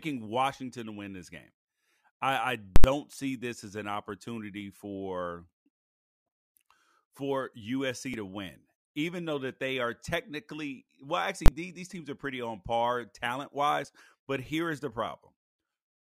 picking washington to win this game i i don't see this as an opportunity for for usc to win even though that they are technically well actually these, these teams are pretty on par talent wise but here is the problem